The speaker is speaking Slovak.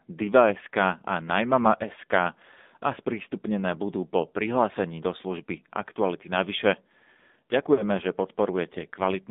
Diva.sk a Najmama.sk a sprístupnené budú po prihlásení do služby Aktuality navyše. Ďakujeme, že podporujete kvalitnú